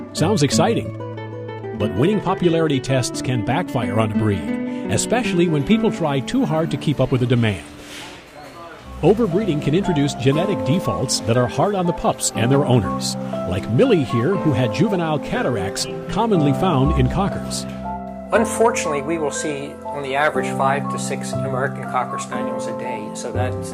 Sounds exciting, but winning popularity tests can backfire on a breed, especially when people try too hard to keep up with the demand. Overbreeding can introduce genetic defaults that are hard on the pups and their owners, like Millie here, who had juvenile cataracts commonly found in cockers. Unfortunately, we will see on the average five to six American Cocker Spaniels a day, so that's